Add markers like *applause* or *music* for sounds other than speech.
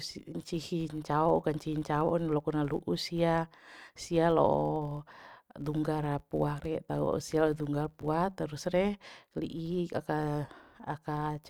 sih ncihi ncao ka ncincaon loko na ru'u sia sia lo *hesitation* dungga ra pua re tau wa'u sia la'o dungga ra pua terus re li'i aka aka